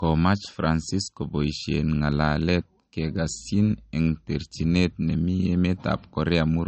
Komach Francis keboisien ngalalet kegasyin en terchinet nemi emet ab Korea